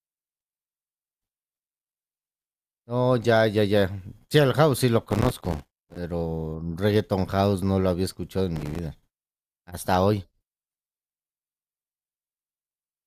Oh, ya, ya, ya. Sí, el House sí lo conozco, pero Reggaeton House no lo había escuchado en mi vida. Hasta hoy.